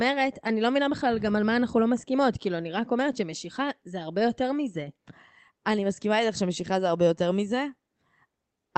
אומרת, אני לא מבינה בכלל גם על מה אנחנו לא מסכימות, כאילו, אני רק אומרת שמשיכה זה הרבה יותר מזה. אני מסכימה איתך שמשיכה זה הרבה יותר מזה,